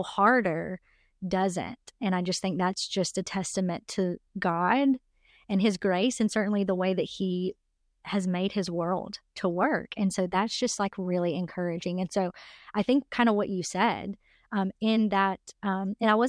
harder doesn't. And I just think that's just a testament to God and his grace and certainly the way that he has made his world to work. And so that's just like really encouraging. And so I think kind of what you said um, in that, um, and I wasn't